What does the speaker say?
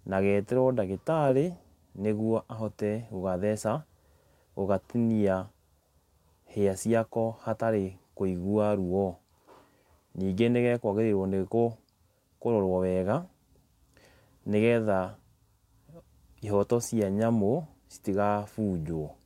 na getĩrwo ndagĩtarĩ nĩgetha ahote gũgatheca , gũgatinia hĩa ciako hatarĩ kũigua ruo , ningĩ nĩgakwagĩrĩirwo kũrorwo wega nĩgetha ihoto cia nyamũ citigabunjwo.